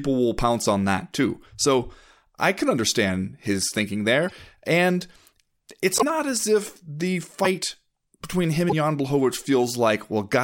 people will pounce on that too. So I can understand his thinking there, and it's not as if the fight between him Jan Blachowicz feels like, well, god